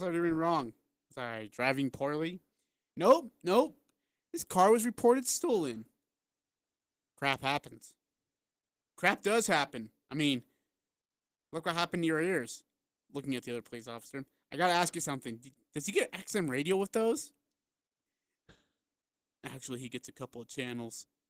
I doing wrong? Was I driving poorly? Nope, nope. This car was reported stolen. Crap happens. Crap does happen. I mean, look what happened to your ears. Looking at the other police officer, I gotta ask you something. Does he get XM radio with those? Actually, he gets a couple of channels.